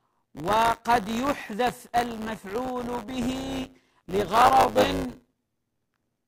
وقد يحذف المفعول به لغرض